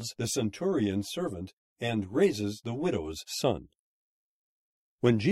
the centurion's servant and raises the widow's son. When